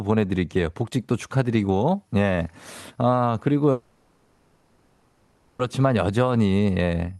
보내드릴게요. 복직도 축하드리고 예. 아 그리고 그렇지만 여전히 예.